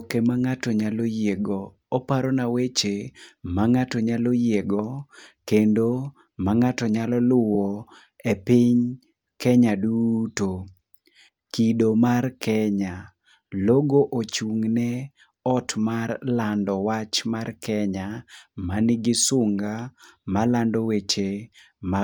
ma ng'ato nyalo yiego. Oparona weche mang'ato nyalo yiego kendo ma ng'ato nyalo luwo e piny Kenya duuto. Kido mar Kenya, logo ochung' ne ot mar lando wach mar Kenya manigi sunga malando weche